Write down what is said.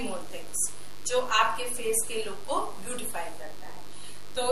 मोर things जो आपके face के लुक को ब्यूटिफाई तो